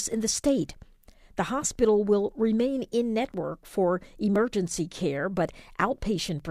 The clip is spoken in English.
in the state. The hospital will remain in network for emergency care, but outpatient